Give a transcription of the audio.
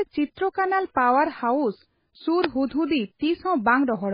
ᱪᱤᱱᱱᱟᱠᱟᱱᱟᱞ power house ᱥᱩᱨ ᱦᱩᱫᱦᱩᱫᱤ ᱛᱤᱥᱦᱚᱸ ᱵᱟᱝ ᱨᱚᱦᱚᱲᱚᱜᱼᱟ